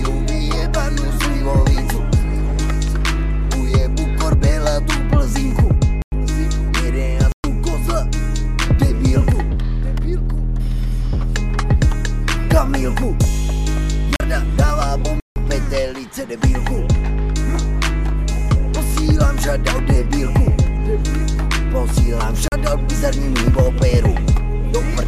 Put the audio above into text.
milku Jorda dává bombí petelice debilku Posílám shoutout debilku Posílám shoutout bizarnímu operu Do